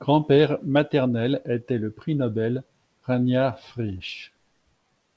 grand-père maternel était le prix Nobel Ragnar Frisch.